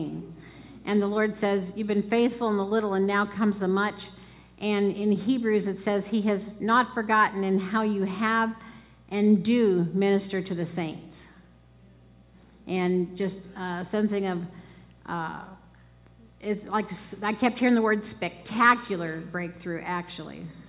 And the Lord says, You've been faithful in the little, and now comes the much. And in Hebrews, it says, He has not forgotten in how you have and do minister to the saints. And just a uh, sensing of uh, it's like I kept hearing the word spectacular breakthrough, actually.